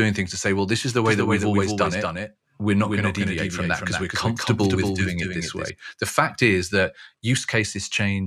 doing things to say, well, this is the way that we've always done it we're not going to deviate from that because we're comfortable mm-hmm. with doing it this way. The fact is that use cases change,